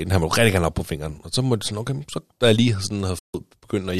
Han måtte rigtig gerne op på fingeren. Og så må det sådan, okay, så da jeg lige sådan havde fået, begyndt, at